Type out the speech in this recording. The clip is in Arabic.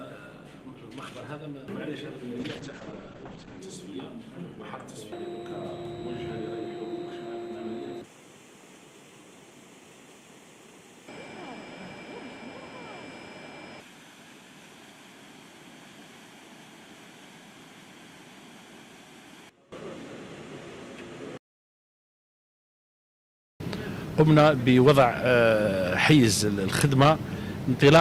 آه، المخبر هذا معلش هذا الماليه تاع تاع التسويه محط التسويه كوجهه لرئيس قمنا بوضع آه، حيز الخدمه انطلاقا